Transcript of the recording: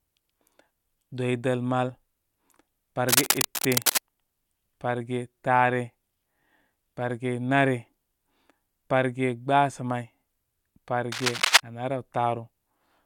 dwidəl mal, parge ete, parge taare, parge nare, parge gbasamay parga anaraw taaru,